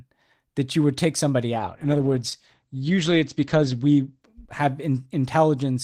that you would take somebody out. In other words, usually it's because we have in, intelligence